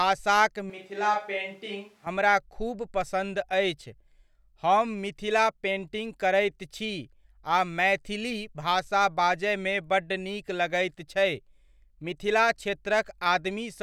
भाषाक मिथिला पेन्टिङ्ग हमरा खूब पसन्द अछि, हम मिथिला पेन्टिङ्ग करैत छी आ मैथिली भाषा बाजयमे बड्ड नीक लगैत छै, मिथिला क्षेत्रक आदमीसब